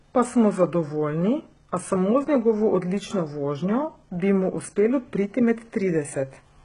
pa smo zadovoljni, a samo z njegovo odlično vožnjo bi mu uspelo priti med trideset.